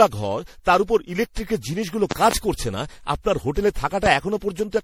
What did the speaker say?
ঘর তার ওপর ইলেকট্রিকের জিনিসগুলো কাজ করছে না, আপনার হোটেলে থাকাটা এখনও পর্যন্ত